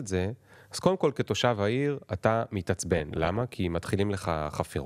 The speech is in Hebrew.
את זה, אז קודם כל כתושב העיר אתה מתעצבן, למה? כי מתחילים לך חפירות